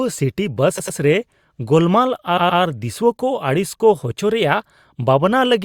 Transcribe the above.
city bus ᱨᱮ ᱜᱳᱞᱢᱟᱞ ᱟᱨ ᱫᱤᱥᱩᱣᱟᱹ ᱠᱚ ᱟᱹᱲᱤᱥ ᱠᱚ ᱦᱚᱪᱚ ᱨᱮᱭᱟᱜ ᱵᱟᱵᱟᱱᱟ ᱞᱟᱹᱜᱤᱫ